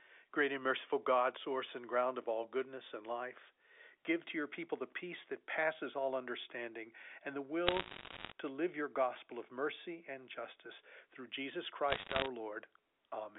Great and merciful God, source and ground of all goodness and life, give to your people the peace that passes all understanding and the will to live your gospel of mercy and justice through Jesus Christ our Lord.